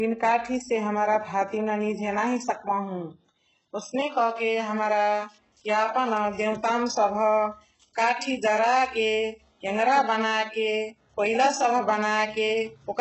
बिन काठिसे हमरा भात तिउना निझे नाही सकबाहु । ओसने कके हमरा यापन देउतावनी सबह काठी जराके एङरा बनाके, कोइला सबह बनाके,